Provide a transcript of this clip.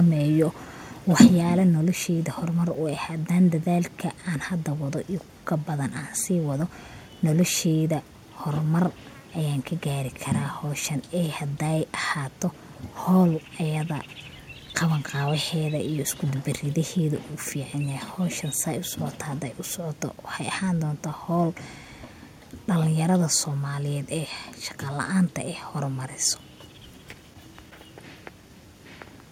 kasameeyo wax yala nolosheeyda horumar u eh hadan dadalka an hada waado iyo ku kabadan an sii waado nolosheeyda horumar ayan kagaari karaa howshan ee haday ahaato howl ayada qaban qaabeheda iyo iskudubaridkeedu uu fican yahay, howshan sai usocooto haday usocooto waxay ahan dontaa howl dhalin yarada soomaaliyed ee shaqa la'anta eh horumaariso